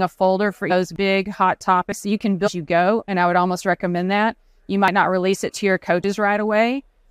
a folder for those big hot topics. You can build you go, and I would almost recommend that. You might not release it to your coaches right away,